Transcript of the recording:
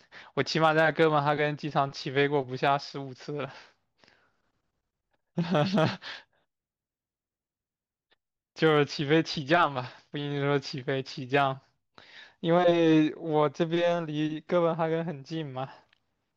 我起码在哥本哈根机场起飞过不下十五次了，就是起飞起降吧，不一定说起飞起降，因为我这边离哥本哈根很近嘛。